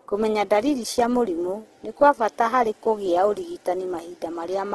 Kũmenya ndariri cia mũrimũ nĩ gwa bata harĩ kũgia ũrigitani mahinda marĩa